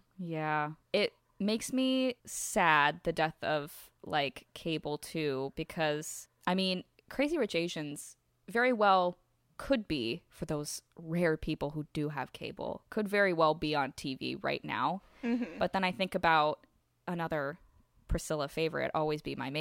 Yeah. It makes me sad the death of like cable too because I mean, Crazy Rich Asians very well could be for those rare people who do have cable could very well be on TV right now. Mm-hmm. But then I think about another Pricilla favorite, Always Be My